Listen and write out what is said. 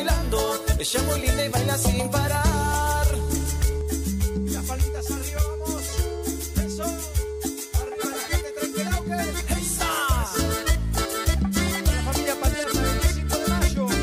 bailando, ella muy linda y baila sin parar. Las palmitas arriba, vamos. Eso, arriba la gente, tranquila, ok.